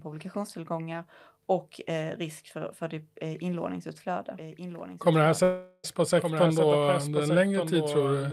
på obligationstillgångar och eh, risk för, för det, eh, inlåningsutflöde. Kommer det här sätta på sektorn då under en längre tid tror du?